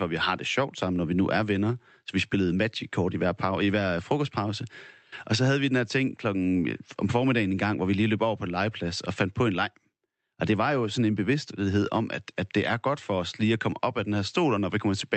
at vi har det sjovt sammen, når vi nu er venner. Så vi spillede Magic-kort i hver, pau- i hver øh, frokostpause. Og så havde vi den her ting klokken øh, om formiddagen en gang, hvor vi lige løb over på en legeplads og fandt på en leg. Og det var jo sådan en bevidsthed om, at, at det er godt for os lige at komme op af den her stol, og når vi kommer tilbage,